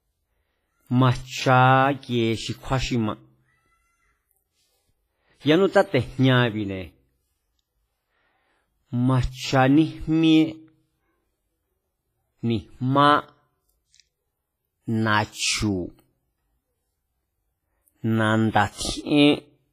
majcha íkie xi kjúán xi ma, yanú táte̱jñaabi̱ne̱, majcha níjmíe ni̱jmá, na̱chu̱, na̱nda̱ tjíén